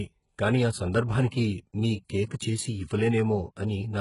కానీ ఆ సందర్భానికి మీ కేక్ చేసి ఇవ్వలేనేమో అని నా